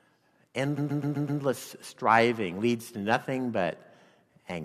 Endless striving leads to nothing but